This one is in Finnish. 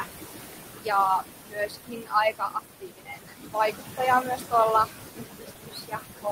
ja myöskin aika aktiivinen vaikuttaja myös tuolla yhdistys- ja